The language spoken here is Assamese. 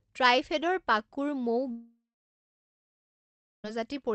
ট্ৰাইফেডৰ পাকুৰ মৌও জনজাতি